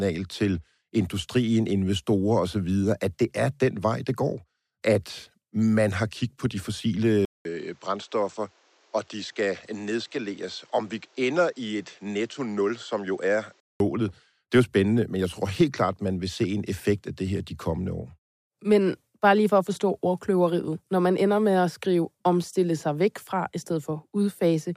signal til industrien, investorer osv., at det er den vej, det går. At man har kigget på de fossile øh, brændstoffer, og de skal nedskaleres. Om vi ender i et netto nul, som jo er målet, det er jo spændende, men jeg tror helt klart, man vil se en effekt af det her de kommende år. Men bare lige for at forstå ordkløveriet, når man ender med at skrive omstille sig væk fra, i stedet for udfase,